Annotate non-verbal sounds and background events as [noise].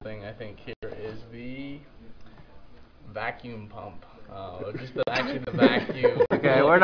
vacuum pump. Oh, just the, actually the vacuum. [laughs] Okay, we're